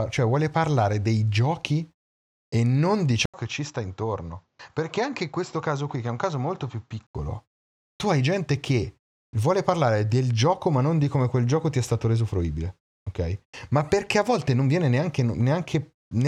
cioè vuole parlare dei giochi e non di ciò che ci sta intorno. Perché anche in questo caso qui, che è un caso molto più piccolo, tu hai gente che vuole parlare del gioco ma non di come quel gioco ti è stato reso fruibile, ok? Ma perché a volte non viene neanche, neanche,